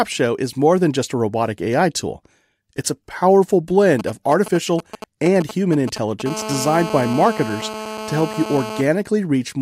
CapShow is more than just a robotic AI tool, it's a powerful blend of artificial and human intelligence designed by marketers to help you organically reach